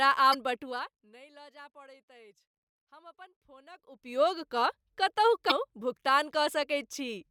आब बटुआ नहि लऽ जाय पड़ैत अछि। हम अपन फोनक उपयोग कऽ कतहु भुगतान कऽ सकैत छी।